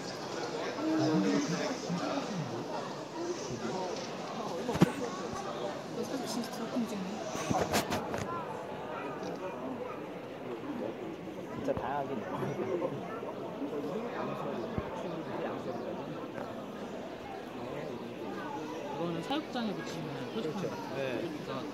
너 사실 진짜 더럽 찍네. 진짜 다양하긴 해. 이거는 사육장에 붙이는 표지판 같아요. 그렇죠. 네. 그래서